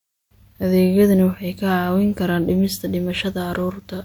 Adeegyadani waxay kaa caawin karaan dhimista dhimashada carruurta.